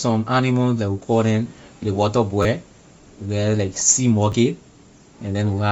some animal that we call them ley water bird we get like sea monkey and then we